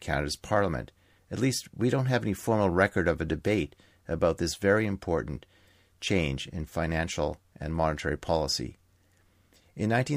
Canada's Parliament. At least we don't have any formal record of a debate about this very important change in financial and monetary policy. In